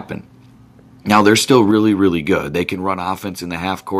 happen. Now they're still really, really good. They can run offense in the half court